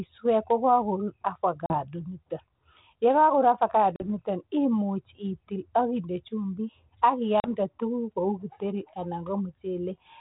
ngokakorur avacado chutok. Yekakorur, avacado nitok imuch itil ak inde chumbik ak iamte tukuk kou kitheri anan ko mchelek.